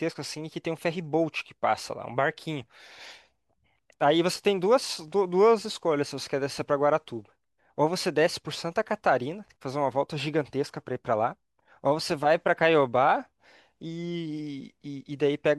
assim, e que tem um ferry boat que passa lá, um barquinho. Aí você tem duas, du- duas escolhas se você quer descer para Guaratuba. Ou você desce por Santa Catarina, fazer uma volta gigantesca para ir para lá, ou você vai para Caiobá e, e, e daí pega